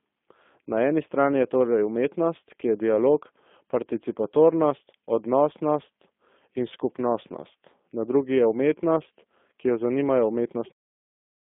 Na eni strani je torej umetnost, ki je dialog, participatornost, odnosnost in skupnostnost, na drugi pa umetnost, ki jo zanimajo umetnostna vprašanja.